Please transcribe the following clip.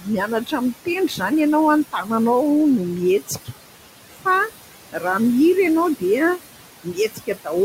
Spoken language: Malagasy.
mianatra mitendry zany ianao a ny tananao no mihetsika, fa raha mihira ianao dia mihetsika daholo